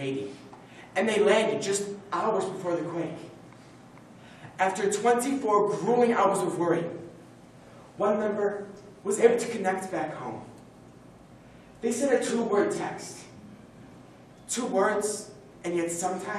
Haiti, and they landed just hours before the quake. After 24 grueling hours of worry, one member was able to connect back home. They sent a two-word text. Two words, and yet sometimes